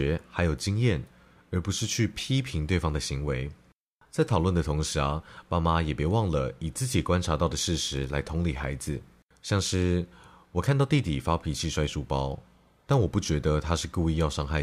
觉还有经验。”而不是去批评对方的行为，在讨论的同时啊，爸妈也别忘了以自己观察到的事实来同理孩子。像是我看到弟弟发脾气摔书包，但我不觉得他是故意要伤害